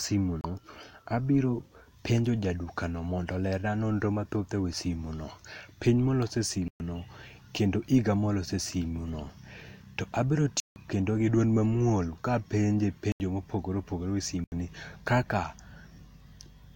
simenio, abiro penjo jaduka no mondo olerna nonro mathoth ewi simeno. Piny molosie simeno, kendo higa molosie simeno. To abiro kendo gi duol mamuol kapenje penjo mopogore opogore ewi simeno, kK